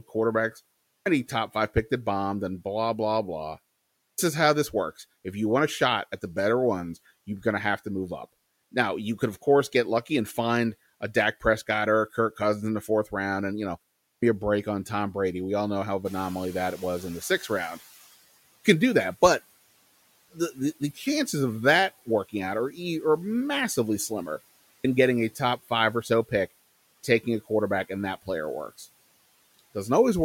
quarterbacks any top five pick that bombed and blah, blah, blah. This is how this works. If you want a shot at the better ones, you're going to have to move up. Now, you could, of course, get lucky and find a Dak Prescott or a Kirk Cousins in the fourth round and, you know, me a break on Tom Brady. We all know how of anomaly that was in the sixth round. can do that, but the, the chances of that working out are, are massively slimmer than getting a top five or so pick taking a quarterback and that player works. Doesn't always